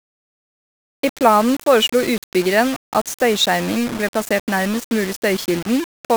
I planen foreslo utbyggeren at støyskjerming ble plassert nærmest mulig støykilden, på